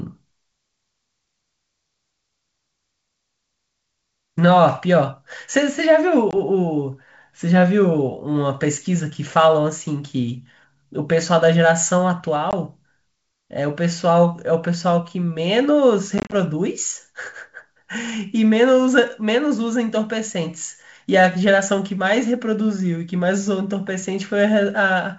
Não, pior. Você você já viu o, o- você já viu uma pesquisa que falam assim que o pessoal da geração atual é o pessoal é o pessoal que menos reproduz e menos usa, menos usa entorpecentes. E a geração que mais reproduziu e que mais usou entorpecente foi a,